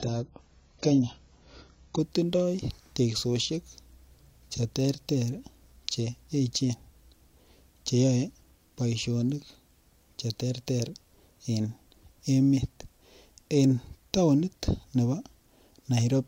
kenya kotindoo teksosiek cheterter che echen cheyoe boisionik cheterter en emet, En taonit ne bo Nairobi